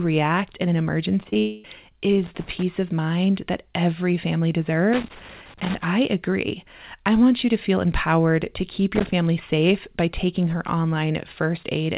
react in an emergency is the peace of mind that every family deserves. And I agree. I want you to feel empowered to keep your family safe by taking her online first aid